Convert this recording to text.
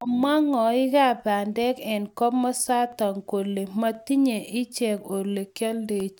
komwa ng'oikab bandek eng komosato kole motinyei ichek ole kioldochini